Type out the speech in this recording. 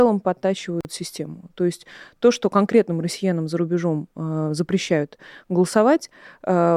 целом подтачивают систему? То есть то, что конкретным россиянам за рубежом э, запрещают голосовать, э,